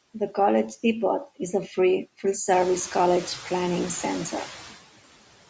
The College Depot is a free, full-service college planning center.